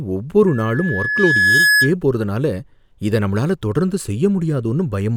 ஒவ்வொரு நாளும் workload ஏறிகிட்டே போறதுனால இத நம்மளால தொடர்ந்து செய்ய முடியாதோனு பயமா